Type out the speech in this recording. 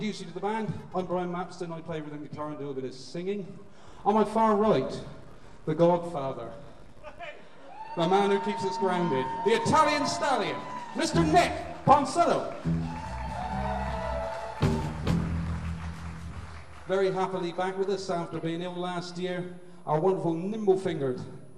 you to the band. I'm Brian Mapstone. I play rhythm guitar and do a bit of singing. On my far right, the Godfather, the man who keeps us grounded, the Italian stallion, Mr. Nik Ponsillo. very happily back with us after being ill last year, our wonderful nimble fingered